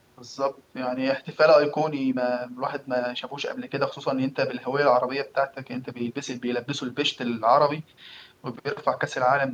بالظبط يعني احتفال ايقوني ما الواحد ما شافوش قبل كده خصوصا ان انت بالهويه العربيه بتاعتك انت بيلبس بيلبسوا البشت العربي وبيرفع كاس العالم